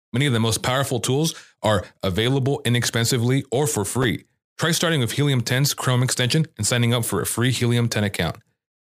Many of the most powerful tools are available inexpensively or for free. Try starting with Helium 10's Chrome extension and signing up for a free Helium 10 account